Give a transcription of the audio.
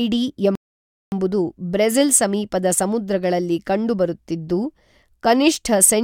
ರೈಡಿ ಎಂಬುದು ಬ್ರೆಜಿಲ್ ಸಮೀಪದ ಸಮುದ್ರಗಳಲ್ಲಿ ಕಂಡುಬರುತ್ತಿದ್ದು ಕನಿಷ್ಠ